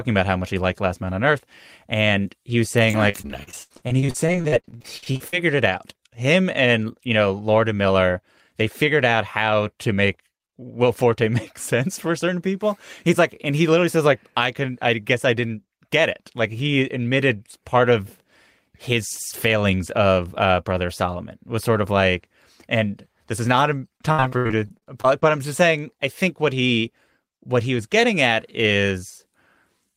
about how much he liked Last Man on Earth, and he was saying That's like nice, and he was saying that he figured it out. Him and you know and Miller, they figured out how to make Will Forte make sense for certain people. He's like, and he literally says like, I couldn't, I guess I didn't get it. Like he admitted part of his failings of uh, Brother Solomon was sort of like, and this is not a time for you to. But I'm just saying. I think what he what he was getting at is,